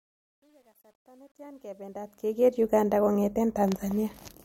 Iipee kasarta netian kebendat kegerr uganda kong'eten tanzania